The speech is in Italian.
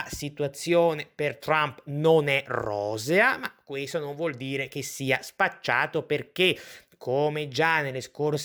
situazione per Trump non è rosea, ma questo non vuol dire che sia spacciato perché come già nelle scorse